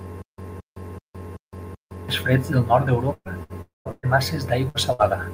climes freds del nord d'Europa prop de masses d'aigua salada.